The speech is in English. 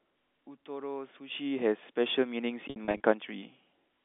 Ootoro Sushi has special meanings in my country